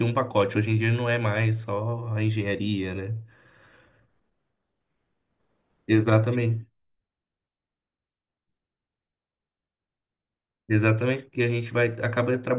um pacote. Hoje em dia não é mais só a engenharia, né? Exatamente. Exatamente, porque a gente vai acaba